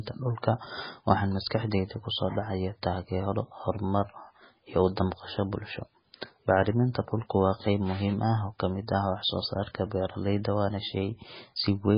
dhulka waxaan maskaxdayda ku soo dhacaya taageero, horumar iyo u damqasho bulsho. Bacriminta dhulku waa qayb muhiim ah oo ka mid ah waxsoosaarka beeraleyda, waana shey si weyn